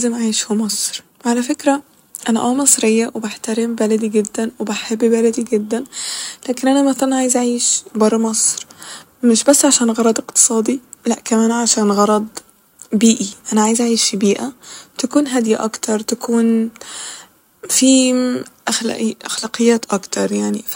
لازم أعيش ف مصر ، على فكرة أنا اه مصرية وبحترم بلدي جدا وبحب بلدي جدا لكن أنا مثلا عايزه أعيش بره مصر ، مش بس عشان غرض اقتصادي لكن كمان عشان غرض بيئي أنا عايزه اعيش في بيئة تكون هادية أكتر تكون في أخلا- أخلاقيات أكتر